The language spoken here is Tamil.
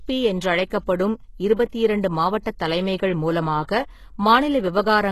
என்றழைக்கப்படும் இருபத்தி இரண்டு மாவட்டத் தலைமைகள் மூலமாக மாநில விவகாரங்களை